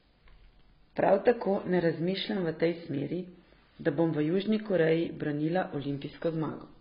Prav tako ne razmišljam v tej smeri, da bom v Južni Koreji branila olimpijsko zmago.